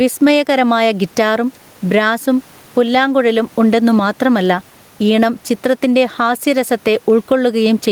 വിസ്മയകരമായ ഗിറ്റാറും, ബ്രാസും, പുല്ലാങ്കുഴലും ഉണ്ടെന്നുമാത്രമല്ല, ഈണം ചിത്രത്തിൻ്റെ ഹാസ്യരസത്തെ ഉൾക്കൊള്ളുകയും